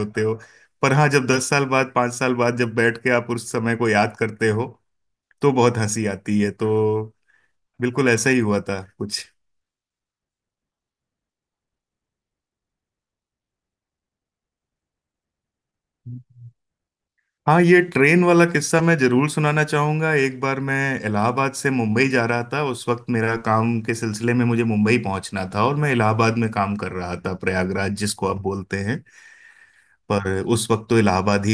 होते हो पर हाँ जब दस साल बाद पांच साल बाद जब बैठ के आप उस समय को याद करते हो तो बहुत हंसी आती है तो बिल्कुल ऐसा ही हुआ था कुछ हाँ ये ट्रेन वाला किस्सा मैं जरूर सुनाना चाहूंगा एक बार मैं इलाहाबाद से मुंबई जा रहा था उस वक्त मेरा काम के सिलसिले में मुझे मुंबई पहुंचना था और मैं इलाहाबाद में काम कर रहा था प्रयागराज जिसको आप बोलते हैं पर उस वक्त तो इलाहाबाद ही